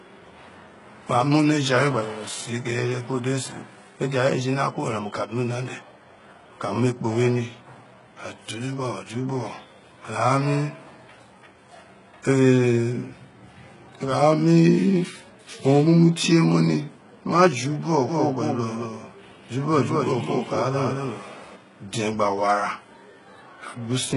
gba iru ni eja we gba jolo se gbere biri eja we ni na kuro wo ka dun na le wo ka mu ekpo we ni wo ka ju bogho ju bogho wo ka ra mu owun mumu tie me wo ma ju bogho kuro wo ka jolo dien gba wara wo ka gin sin